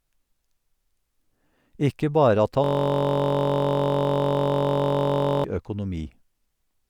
Ikke bare at han økonomi.